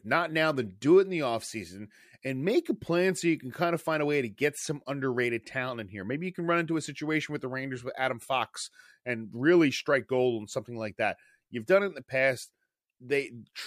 not now, then do it in the offseason and make a plan so you can kind of find a way to get some underrated talent in here. Maybe you can run into a situation with the Rangers with Adam Fox and really strike gold on something like that. You've done it in the past. They